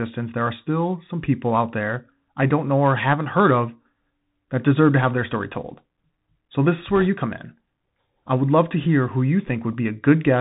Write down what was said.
existence, there are still some people out there I don't know or haven't heard of that deserve to have their story told. So, this is where you come in. I would love to hear who you think would be a good guest